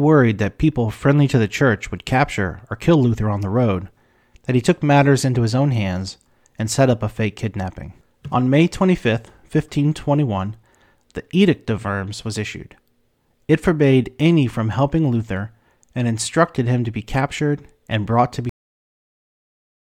worried that people friendly to the church would capture or kill Luther on the road that he took matters into his own hands and set up a fake kidnapping. On May 25, 1521, the Edict of Worms was issued. It forbade any from helping Luther and instructed him to be captured and brought to be